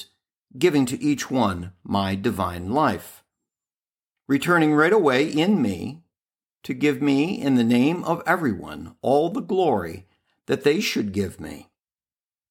giving to each one my divine life, returning right away in me to give me in the name of everyone all the glory that they should give me,